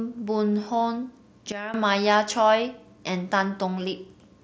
Boon Hau Jeremiah Choy and Tan Thoon Lip